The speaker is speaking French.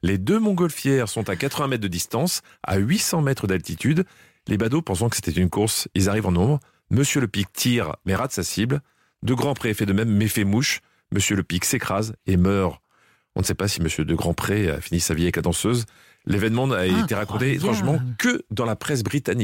Les deux montgolfières sont à 80 mètres de distance, à 800 mètres d'altitude. Les badauds pensant que c'était une course, ils arrivent en nombre. Monsieur Le Pic tire mais rate sa cible. De Grandpré fait de même mais fait mouche. Monsieur Le Pic s'écrase et meurt. On ne sait pas si Monsieur de Grandpré a fini sa vie avec la danseuse. L'événement n'a été raconté étrangement que dans la presse britannique.